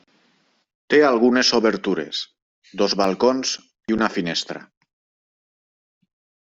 Té algunes obertures: dos balcons i una finestra.